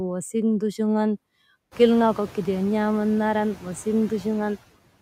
wasik nduchuŋan kilŋaa kok